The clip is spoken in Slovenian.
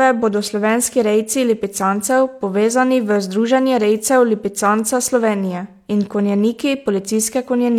bodo slovenski rejci lipicancev, povezani v Združenje rejcev lipicanca Slovenje, in konjeniki policijske